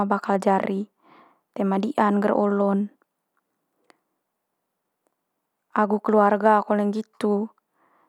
bakal jari, toe ma di'an ngger olo'n. Agu keluarga kole nggitu